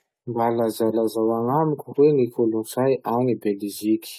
Mba lazalazao agnamiko hoe ny kolotsay agny Beliziky?